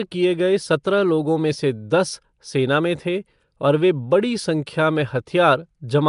किए गए सत्रह लोगों में से दस सेना में थे और वे "बड़ी संख्या में हथियार" जमा